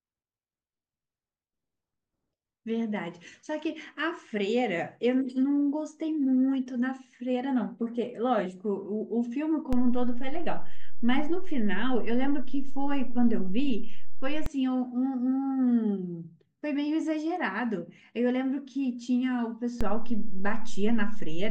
Verdade. Só que a freira, eu n- não gostei muito na freira, não, porque, lógico, o, o filme como um todo foi legal, mas no final, eu lembro que foi, quando eu vi, foi assim, um, um- um- foi meio exagerado. Eu lembro que tinha o pessoal que batia na freira,